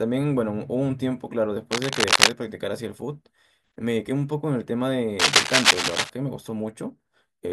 también, bueno, hubo un tiempo, claro, después de que dejé de practicar así el foot, me dediqué un poco en el tema de, del canto y la verdad es que me gustó mucho. Eh,